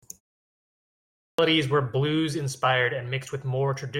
melodies were blues-inspired and mixed with more